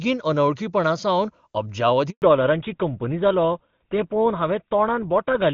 बेगीन अनवळखीपणांसावन अब्जावधी डॉलरांची कंपनी जालो तें पळोवन हांवें तोंडांत बोटां